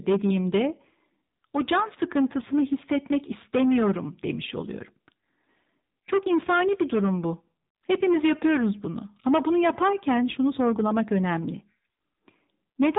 dediğimde o can sıkıntısını hissetmek istemiyorum demiş oluyorum. Çok insani bir durum bu. Hepimiz yapıyoruz bunu. Ama bunu yaparken şunu sorgulamak önemli. Neden